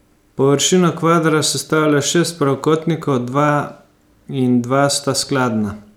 Površino kvadra sestavlja šest pravokotnikov, dva in dva sta skladna.